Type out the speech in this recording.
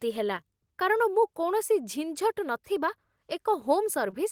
ହେଲା, କାରଣ ମୁଁ କୌଣସି ଝିଞ୍ଝଟ ନଥିବା ଏକ ହୋମ୍ ସର୍ଭିସ୍